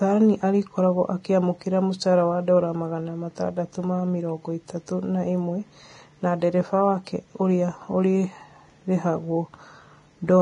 mũtaarani arĩkoragwo akĩamũkĩra mũcara wa dora magana matandatũ ma mĩrongo ĩtatũ na ĩmwe na dereba wake ũrĩa ũrĩrĩhagwo dora